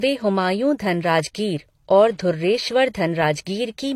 वे हुमायूँ धनराजगीर और धुर्रेश्वर धनराजगीर की